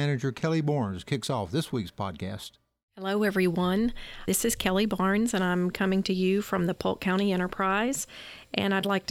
manager Kelly Barnes kicks off this week's podcast. Hello, everyone. This is Kelly Barnes, and I'm coming to you from the Polk County Enterprise. And I'd like to